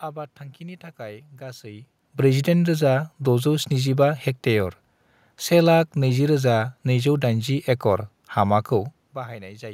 आबाद थांखिनि थाखाय गासै 48,675 हेक्टेयर (120,280 एकड़) हामाखौ बाहायनाय